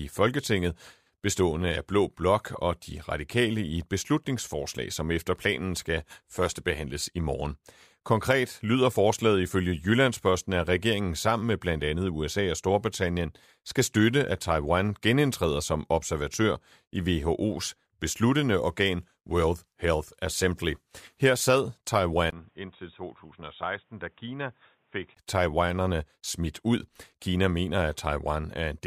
Folketinget, bestående af Blå Blok og de radikale i et beslutningsforslag, som efter planen skal første behandles i morgen. Konkret lyder forslaget ifølge Jyllandsposten, at regeringen sammen med blandt andet USA og Storbritannien skal støtte, at Taiwan genindtræder som observatør i WHO's besluttende organ World Health Assembly. Her sad Taiwan indtil 2016, da Kina fik taiwanerne smidt ud. Kina mener, at Taiwan er en